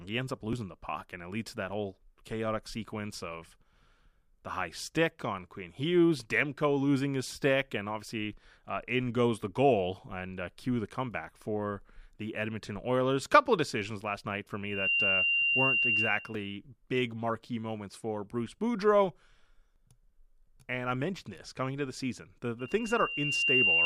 he ends up losing the puck, and it leads to that whole chaotic sequence of the high stick on Quinn Hughes, Demko losing his stick, and obviously uh, in goes the goal and uh, cue the comeback for the Edmonton Oilers. A couple of decisions last night for me that uh, weren't exactly big marquee moments for Bruce Boudreau. And I mentioned this coming into the season. The, the things that are unstable or